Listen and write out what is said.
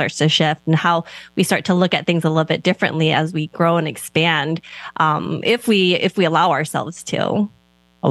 starts to shift and how we start to look at things a little bit differently as we grow and expand, um, if we if we allow ourselves to. A